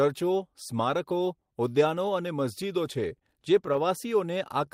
ચર્ચો, સ્મારકો, ઉદ્યાનો અને મસ્જિદો છે જે પ્રવાસીઓને